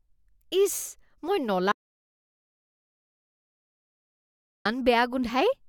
ইচ, মই নলাৰ ইমান বেয়া গোন্ধায়।